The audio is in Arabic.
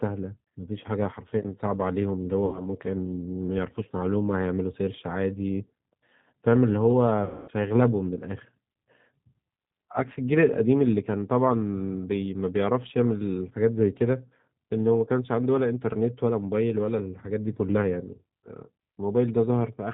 سهلة مفيش حاجة حرفيا صعبة عليهم اللي هو ممكن ما يعرفوش معلومة هيعملوا سيرش عادي فاهم اللي هو هيغلبوا من الآخر عكس الجيل القديم اللي كان طبعا بي ما بيعرفش يعمل حاجات زي كده لأنه ما كانش عنده ولا إنترنت ولا موبايل ولا الحاجات دي كلها يعني الموبايل ده ظهر في